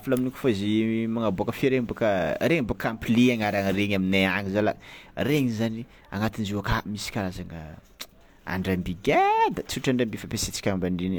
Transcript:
amin'y io kôfa izy magnaboaka feo regny regny bôka ampli agnarangny regny aminay agny zalah regny zany agnatinzio aka misy karazagna andremby ngeda tsy ôhatra regny be fampiasantsika amban'ny regny